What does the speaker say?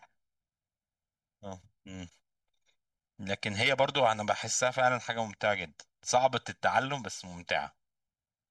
اه مم. لكن هي برضو انا بحسها فعلا حاجه ممتعه جدا صعبه التعلم بس ممتعه